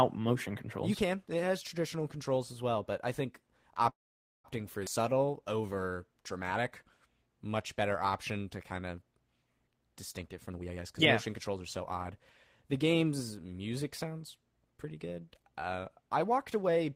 motion controls. You can. It has traditional controls as well, but I think opting for subtle over dramatic, much better option to kind of distinct it from the Wii, I guess, because yeah. motion controls are so odd. The game's music sounds pretty good. Uh, I walked away